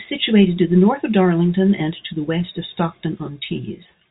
situated to the north of Darlington, and to the west of Stockton-on-Tees.